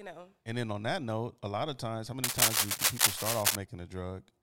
know. And then on that note, a lot of times, how many times do, do people start off making a drug,